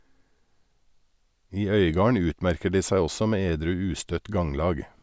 I Øygarden utmerker de seg også med edru ustøtt ganglag.